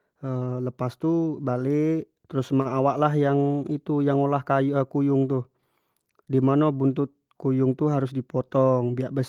lepas tu balek terus emak awak lah yang itu yang ngolah kayu kuyung tu, dimano buntut kuyung tu harus di potong biak